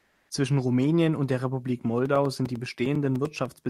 Zwischen Rumänien und der Republik Moldau sind die bestehenden Wirtschaftsbeziehungen